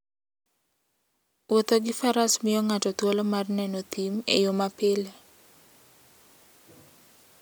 Wuotho gi faras miyo ng'ato thuolo mar neno thim e yo mapile.